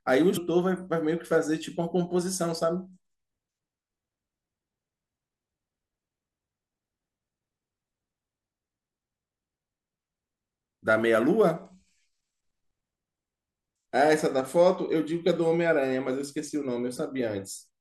Aí o instrutor vai, vai meio que fazer tipo uma composição, sabe? Da meia-lua. Ah, essa da foto, eu digo que é do Homem-Aranha, mas eu esqueci o nome, eu sabia antes.